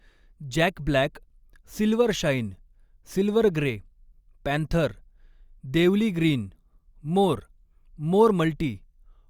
jack black, silver shine, silver grey, panther, Devli green, मोर, मोर multi,